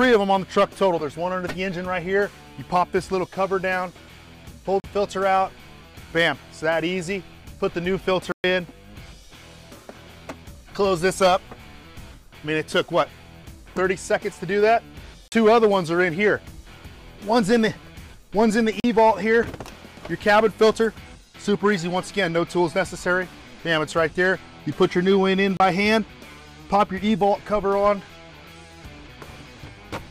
of them on the truck total. There's one under the engine right here. You pop this little cover down, pull the filter out, bam, it's that easy. Put the new filter in, close this up. I mean, it took what, 30 seconds to do that. Two other ones are in here. One's in the, one's in the E-Vault here. Your cabin filter, super easy. Once again, no tools necessary. Damn, it's right there. You put your new one in by hand, pop your E-Vault cover on,